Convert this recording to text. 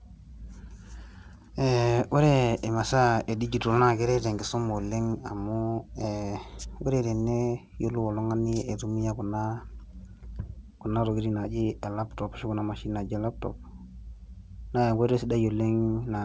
oree imasaa ee dijitol naa keret enkisuma oleng amuu ore teneyiolou oltungani aitumia kuna tokitin naaji elaptop ashuu kuna mashinini naaji elaptop naa enkoitoi sidai oleng